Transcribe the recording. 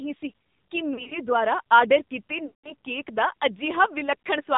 ਨਹੀਂ ਸੀ ਕੀ ਮੇਰੇ ਦੁਆਰਾ ਆਰਡਰ ਕੀਤੇ ਕੇਕ ਦਾ ਅਜਿਹਾ ਵਿਲੱਖਣ